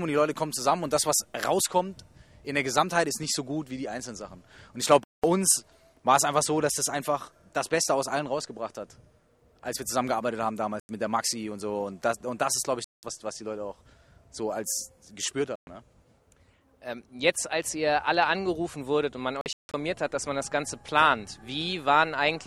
und die Leute kommen zusammen und das, was rauskommt in der Gesamtheit, ist nicht so gut wie die einzelnen Sachen. Und ich glaube, bei uns war es einfach so, dass das einfach das Beste aus allen rausgebracht hat, als wir zusammengearbeitet haben damals mit der Maxi und so. Und das, und das ist, glaube ich, was, was die Leute auch so als gespürt haben. Ja? Ähm, jetzt, als ihr alle angerufen wurdet und man euch informiert hat, dass man das Ganze plant, wie waren eigentlich